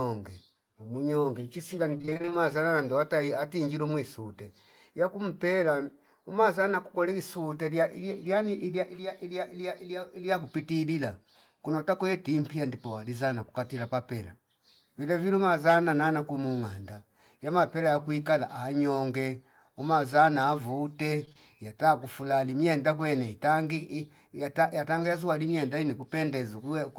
nyonge umwi nyonge nchisi kari piyene mazara langi wata iyati njilu mwisute yaku mpela umazana kukoli sute teria iyani ilia- ilia- ilia- ilia- ilia kupitilila kuno takwe kimpia ndipo waliza nakukatila papela vile mazana nana kumuu manda jama pela yakui kala aiinyonge umazana avute yata kufu lali miyenda kwene tangi yata- yatangele zuwa linye mbenu ikupendezu kuwe ukwi